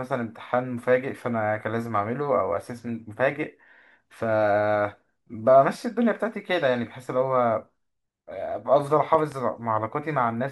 مثلا امتحان مفاجئ فانا كان لازم اعمله او اسسمنت مفاجئ ف بمشي الدنيا بتاعتي كده يعني بحس اللي هو آه، أبقى افضل احافظ مع علاقاتي مع الناس